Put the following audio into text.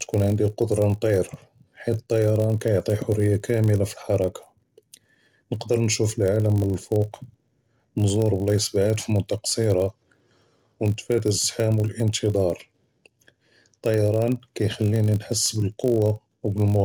tkun ענדי אלכודרה נטיר, חית טיראן קיעט’י חריה קאמל לאלחרכה, נقدر נשוף אלעאלם מן אלפו’ק ונזור בלאيص בעאד פמודה קצירה ונטפאדי זחאם ואנתידאר. טיראן קייחליני נחהס בלקווה ואלמגד’אמרה